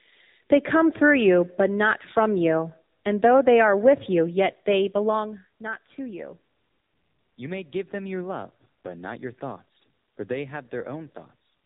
They come through you, but not from you. And though they are with you, yet they belong not to you. You may give them your love, but not your thoughts, for they have their own thoughts.